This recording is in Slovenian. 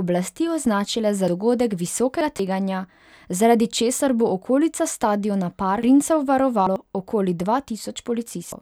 oblasti označile za dogodek visokega tveganja, zaradi česar bo okolico stadiona Park princev varovalo okoli dva tisoč policistov.